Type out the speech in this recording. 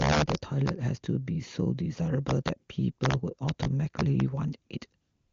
the toilet has to be so desirable that people would automatically want it